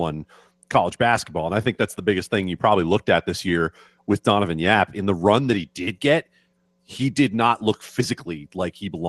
One college basketball, and I think that's the biggest thing you probably looked at this year with Donovan Yap in the run that he did get he did not look physically like he belonged